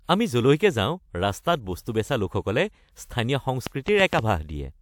আমি য'লৈকে যাওঁ ৰাস্তাত বস্তু বেচা লোকসকলে স্থানীয় সংস্কৃতিৰ এক আভাস দিয়ে।